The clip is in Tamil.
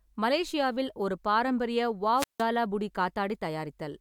மலேஷியாவில் ஒரு பாரம்பரிய வாவ் ஜாலா புடி காத்தாடி தயாரித்தல்.